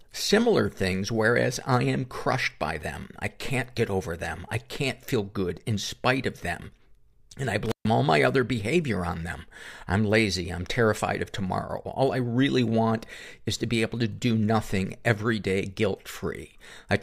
similar things, whereas I am crushed by them. I can't get over them. I can't feel good in spite of them. And I blame all my other behavior on them. I'm lazy. I'm terrified of tomorrow. All I really want is to be able to do nothing every day guilt free. I